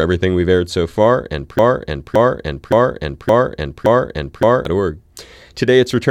everything we've aired so far and Today it's